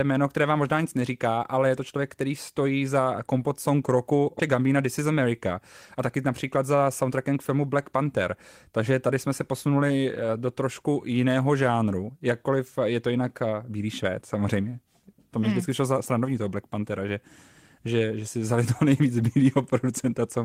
jméno, které vám možná nic neříká, ale je to člověk, který stojí za kompot song roku od Gambina This is America a taky například za soundtrackem k filmu Black Panther. Takže tady jsme se posunuli eh, do trošku jiného žánru, jakkoliv je to jinak eh, Bílý Švéd samozřejmě. To mi hmm. vždycky šlo za srandovní toho Black Panthera, že, že, že si vzali toho nejvíc bílého producenta, co